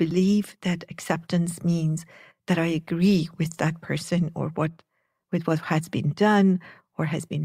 believe that acceptance means that I agree with that person or what with what has been done or has been